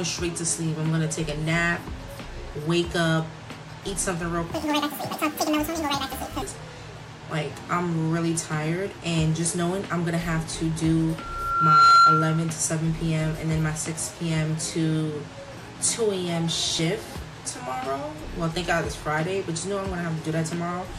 straight to sleep. I'm going to take a nap, wake up, eat something real quick and go right back to sleep. Like take taking melatonin and go right back to sleep because like I'm really tired and just knowing I'm gonna have to do my 11 to 7 p.m. and then my 6 p.m. to 2 a.m. shift tomorrow. Well, thank God it's Friday, but you know I'm gonna have to do that tomorrow.